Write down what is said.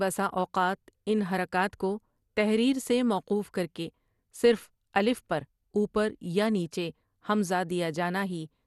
بسا اوقات ان حرکات کو تحریر سے موقوف کر کہ صرف الف پر اوپر یا نیچے ہمزہ دیا جانا ہی